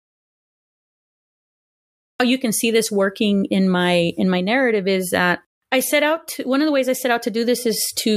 you can see this working in my in my narrative is that i set out to one of the ways i set out to do this is to